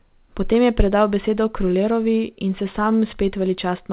Potem je predal besedo Krulerovi in se sam spet veličastno